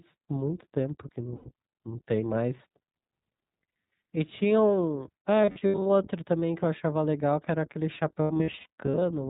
muito tempo que não, não tem mais. E tinha um. Ah, tinha um outro também que eu achava legal, que era aquele chapéu mexicano